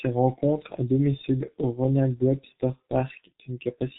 ses rencontres à domicile au Ronald Webster Park d'une capacité